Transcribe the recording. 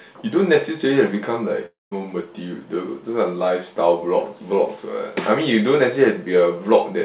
you don't necessary have to become like know material those are lifestyle blogs vlogs what I mean you don't necessary have to be a vlog